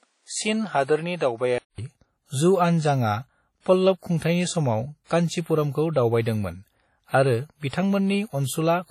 चीन हादोरनि दावबायारि जुआनजांआ पल्लव खुंथाइनि समाव कान्चीपुरमखौ दावबायदोंमोन आरो बिथांमोननि अनसुला